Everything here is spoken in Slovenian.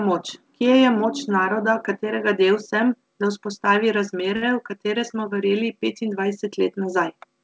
moč, kje je moč naroda, katerega del sem, da vzpostavi razmere, v katere smo verjeli petindvajset let nazaj.